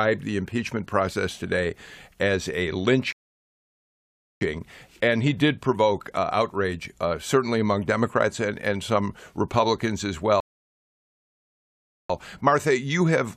the impeachment process today as a lynching and he did provoke uh, outrage, uh, certainly among Democrats and, and some Republicans as well. Martha, you have